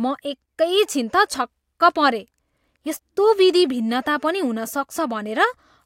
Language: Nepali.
म एकैछिन त छक्क परेँ। यस्तो विधि भिन्नता पनि हुन सक्छ भनेर